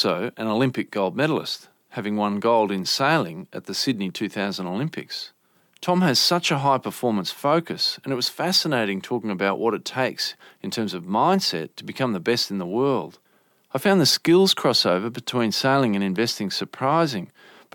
also an Olympic gold medalist, having won gold in sailing at the Sydney 2000 Olympics. Tom has such a high performance focus, and it was fascinating talking about what it takes in terms of mindset to become the best in the world. I found the skills crossover between sailing and investing surprising